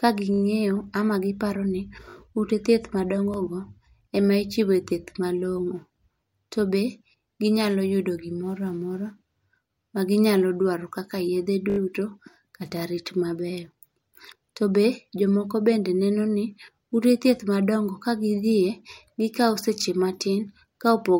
ka gi ngeyo ama gi paro ni ute thieth madongo go ema ichiwe thieth malong'o to be gi nya yudo gi moro amora ma gi nya dwaro kaka yedhe duto kata rit maber. To be jo moko be neno ni ute thieth madongo gi ka gi dhie gi kao seche matin ka opogore